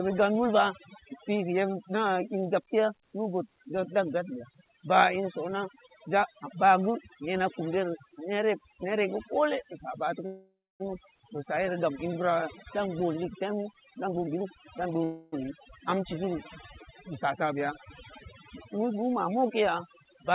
yebid galandba pi geu na ingabkeya nuuboud dan gaanbeya ba’ in sona zag ba’ geu nena kum yere nere nere geu koole sa ba’ tu kunu bu sa yere gam in bira dan bgoon leugeu temu dan bgoon bilu dan gboon am sisu reu bu sa ta be ya mu ma moke ya ba’